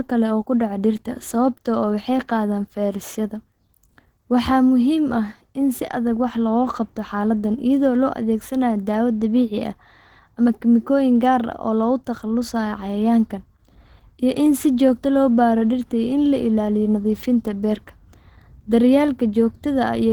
kale oo kudoco dirta sawabtoo ah waxey qadhaan firus yadha. Waxaa muhiim ah in si adhag wax loogaqato xaaladan idho loo adhegsanaya daawa dabiici ah ama kemikoyin gaar oo logutaqalusaya cayayanka iyo in si joogta ah loio baro dirta iyo in lailaaliyo nadhiifinta beerta. Baryeelka joogtadha ahiyo